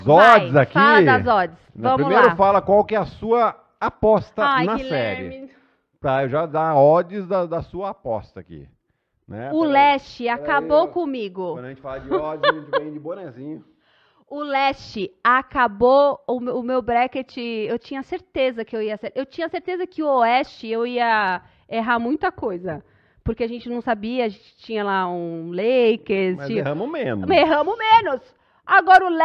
odds Vai, aqui? Fala das odds. Vamos Primeiro lá. fala qual que é a sua aposta Ai, na Guilherme. série. Para eu já dar odds da, da sua aposta aqui. Né? O Leste aí, acabou aí, comigo. Quando a gente fala de odds, a gente vem de bonezinho. O Leste acabou o, o meu bracket. Eu tinha certeza que eu ia. Eu tinha certeza que o Oeste eu ia errar muita coisa porque a gente não sabia, a gente tinha lá um Lakers. Mas tinha... erramos menos. Erramos menos. Agora o